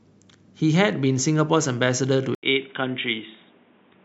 he had been Singapore's ambassador to eight countries